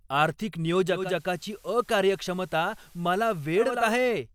आर्थिक नियोजकाची अकार्यक्षमता मला वेड लावत आहे!